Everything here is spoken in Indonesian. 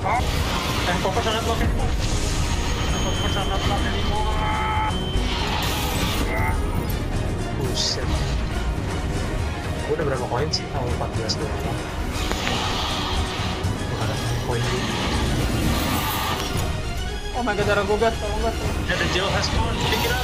naga darah gugat ada jauh jauh